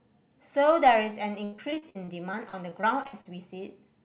so there is an increase in demand on the ground as we see